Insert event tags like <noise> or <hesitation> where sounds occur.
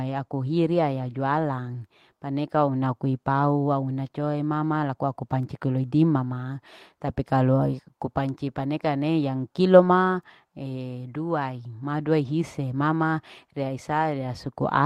aku hiri riya ya aku jualan, paneka una kue pau, waunae coe ma ma laku aku aku panci kilo dima ma, tapi kalue kupanci paneka nei yang kilo ma <hesitation> edua madue hise, mama riya hisaya suku